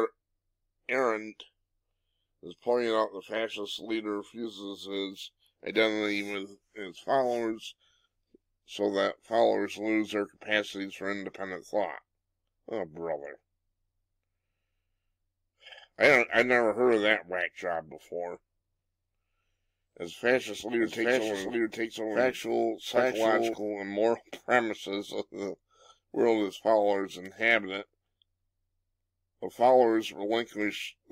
Arendt is pointing out the fascist leader fuses his identity with his followers so that followers lose their capacities for independent thought. Oh, brother. I don't, I never heard of that whack job before as fascist leader takes over factual, psychological, and moral premises of the world his followers inhabit it. The followers relinquish